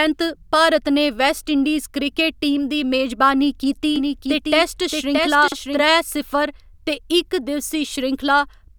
परैंत्त, भारत ने West Indies cricket team दी मेजबानी कीती ते टैस्ट श्रृंखला त्रै सिफर ते इक दिवसी श्रृंखला